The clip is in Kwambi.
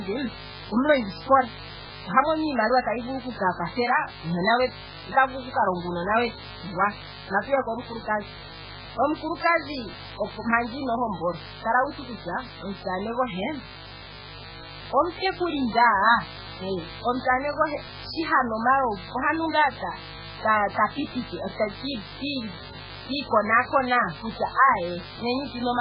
gwandje, omulongisikola oha mono iimaliwa tayi vulu okuka kwathela uunona wetu, ota vulu okuka longa uunona wetu. Natuye komukulukadhi, omukukadhi manga ino hombolwa, kala witshi kutya omusamane gohe omutekuli ngaa, omusamane gohe shi hanu omalovu, ohanu ngaa ta- ta- tapike, ti- ti- tii konaakona kutya aye. nena itandinu